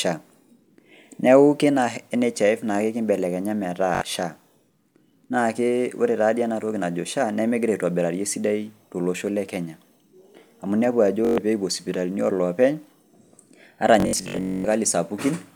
Sha. Neaku keina NHIF nake kimbelekenya metaa SHA nakee ore taadii ena toki najo Sha nemegira aitobirari esidai tolosho le kenya amu inepu ajo peekipuo sipitalini oloopeny ata ninye sipitalini e  serkali sapukin